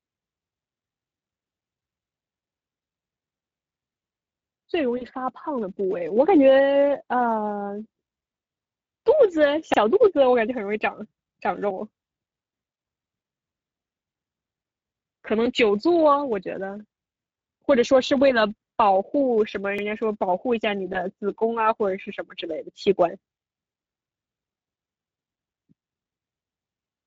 最容发胖的部位，我感觉呃，肚子，小肚子，我感觉很容易长长肉，可能久坐，我觉得，或者说是为了保护什么，人家说保护一下你的子宫啊，或者是什么之类的器官。